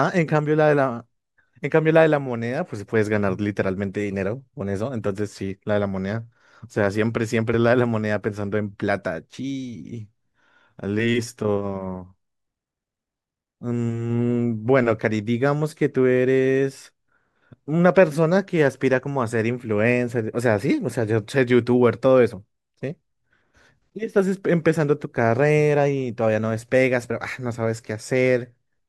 en cambio la de la, en cambio la de la moneda, pues puedes ganar literalmente dinero con eso. Entonces sí, la de la moneda. O sea, siempre, siempre la de la moneda pensando en plata. Chi. Listo. Mm, bueno, Cari, digamos que tú eres una persona que aspira como a ser influencer, o sea, sí, o sea, yo ser youtuber, todo eso. ¿sí? Y estás es- empezando tu carrera y todavía no despegas, pero ah, no sabes qué hacer.